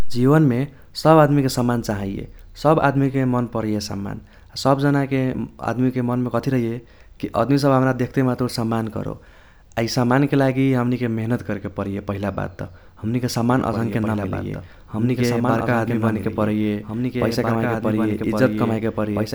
जीवनमे सब आदमीके सम्मान चाहैये। सब आदमीके मन परैये सम्मान। सब जनाके आदमीके मनमे कथी रहैये की अदमी सब हम्रा देख्ते मातुर सम्मान करो। आ इ सम्मानके लागि हमनिके मिहीनेत करेके परै पहिला बात त। हमनिके सम्मान ऐसनके न मिलैये। हमनिके बर्का आदमी बनेके परैये पैसा कमाएके परैये इज्जत कमाएके परैये